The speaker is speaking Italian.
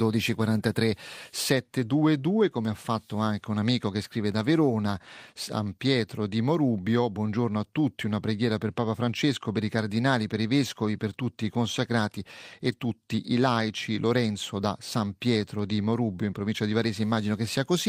43 722 come ha fatto anche un amico che scrive da Verona, San Pietro di Morubio, buongiorno a tutti, una preghiera per Papa Francesco, per i cardinali, per i vescovi, per tutti i consacrati e tutti i laici, Lorenzo da San Pietro di Morubio in provincia di Varese, immagino che sia così,